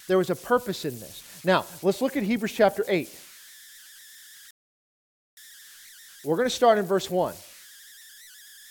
there was a purpose in this. Now, let's look at Hebrews chapter 8. We're going to start in verse 1.